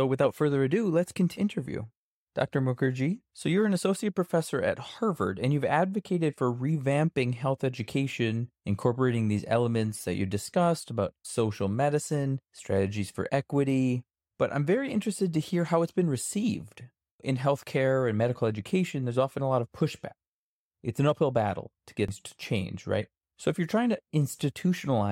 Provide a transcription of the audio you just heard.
without further ado, let's continue interview. Dr. Mukherjee, so you're an associate professor at Harvard and you've advocated for revamping health education, incorporating these elements that you discussed about social medicine, strategies for equity. But I'm very interested to hear how it's been received. In healthcare and medical education, there's often a lot of pushback. It's an uphill battle to get things to change, right? So if you're trying to institutionalize